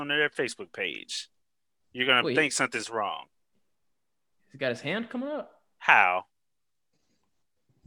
onto their Facebook page, you're gonna Wait. think something's wrong. He's got his hand coming up. How?